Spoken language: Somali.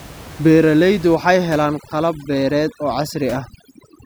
Beeraleydu waxay helaan qalab-beereed oo casri ah.